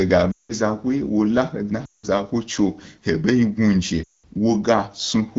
ga zago wo la he dna ezago tso, he ga ḃa yi gnuje, wo gas snue